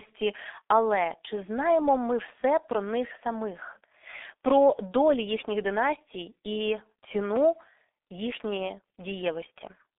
але чи знаємо ми все про них самих, про долі їхніх династій і ціну їхньої дієвості?